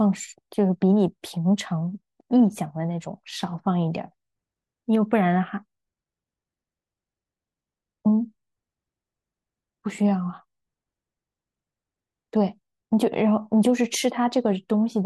放就是比你平常臆想的那种少放一点儿，为不然的话，嗯，不需要啊。对，你就然后你就是吃它这个东西的